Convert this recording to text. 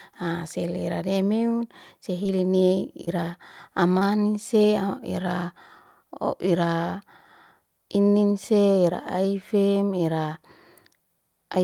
Selera reumi sehilini ira amanis se ira inin se aife, ira